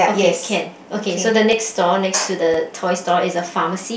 okay can okay so the next store next to the toy store is a pharmacy